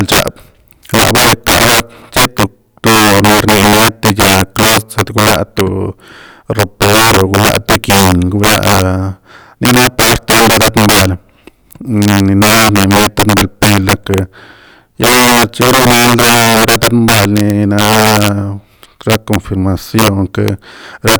chap labary kabay cheto to tornimiete yaklos yegdulach ropero to gyinꞌ dina paxt par tenden nina ninieta par pila yaa cheniraldra rataranumbaldni ninara gra confirmación ke ra